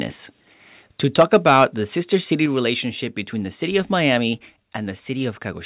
to talk about the sister city relationship between the City of Miami and the city of Kagoshima,